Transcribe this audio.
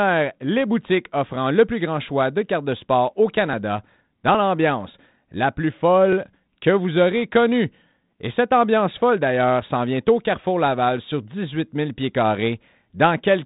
les boutiques offrant le plus grand choix de cartes de sport au Canada, dans l'ambiance la plus folle que vous aurez connue. Et cette ambiance folle, d'ailleurs, s'en vient au Carrefour Laval sur 18 000 pieds carrés dans quelques